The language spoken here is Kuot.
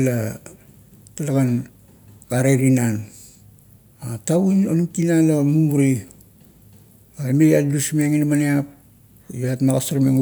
la talegan are tinan. Tavuk onim tinan la mumur; ime iat dusmeng inamaniap, gat iat magasarmeng